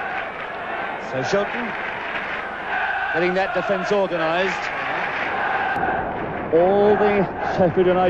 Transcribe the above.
So Shilton getting that defence organised all the Sheffield United